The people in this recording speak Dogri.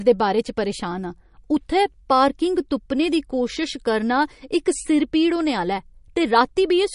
दे बारे च परेशान आं। उत्थै पार्किंग तुप्पने दी कोशश करना इक सिरपीड़ होने आह्‌ला ऐ, ते राती बी एह्